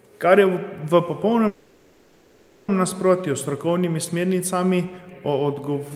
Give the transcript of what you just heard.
Kar je v popolnem nasprotju s strokovnimi smernicami o odgovornem